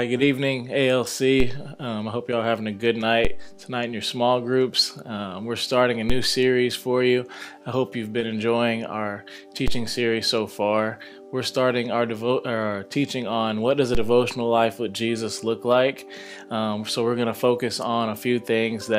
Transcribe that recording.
good evening, ALC. Um, I hope y'all having a good night tonight in your small groups. Um, we're starting a new series for you. I hope you've been enjoying our teaching series so far. We're starting our, devo- our teaching on what does a devotional life with Jesus look like. Um, so we're going to focus on a few things